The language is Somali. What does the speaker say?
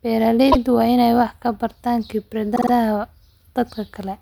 Beeraleydu waa inay wax ka bartaan khibradaha dadka kale.